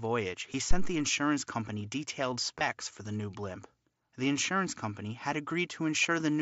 voyage, he sent the insurance company detailed specs for the new blimp. The insurance company had agreed to insure the new